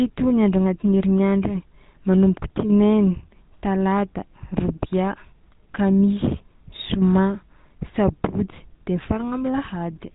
fito ny andro agnatin'ny herignandro ai: manomboko tinainy, talata, robià, kamisy, zoma, sabotsy de mifaragna am'lahady.